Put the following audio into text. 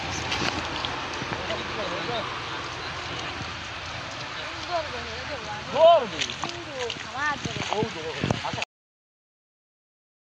Gordo. Gordo. Gordo. Gordo. Gordo. Gordo. Gordo.